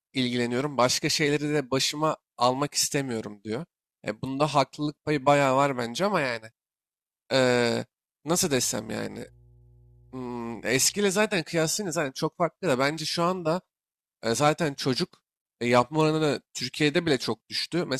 ilgileniyorum. Başka şeyleri de başıma almak istemiyorum diyor. E, bunda haklılık payı bayağı var bence ama yani eee, nasıl desem yani hmm, eskiyle zaten kıyaslayınca zaten çok farklı da bence şu anda e, zaten çocuk e, yapma oranı da Türkiye'de bile çok düştü.